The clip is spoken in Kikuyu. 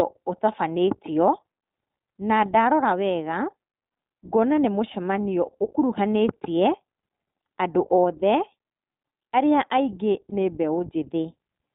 ũtabanĩtio, na ndarora wega ngona nĩ mũcamanio ũkuruhanĩtie andũ othe arĩa aingĩ nĩ mbeũ njĩthĩ.